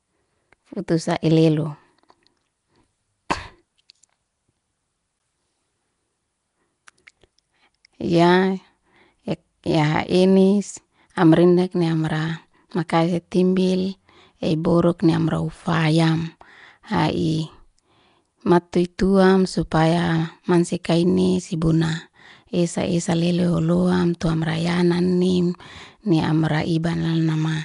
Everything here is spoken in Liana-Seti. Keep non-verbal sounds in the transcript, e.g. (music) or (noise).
futusa elelo (hesitation) ya- ya enis amri nehek amraha makai te timbil ei boruk ni amra ufayam ai mati tuam supaya mansia kaini sibuna esa esa lelehoi luam tu amra yananim ni amr ibal l nama